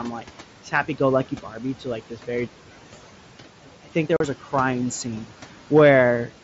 like this happy-go-lucky barbie to like this very depressed sad like i think there was a crying scene where